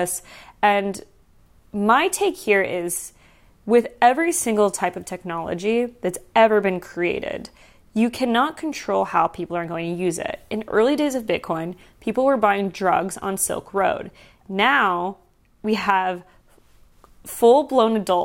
us. And my take here is with every single type of technology that's ever been created, you cannot control how people are going to use it. In early days of Bitcoin, people were buying drugs on Silk Road now we have full-blown adults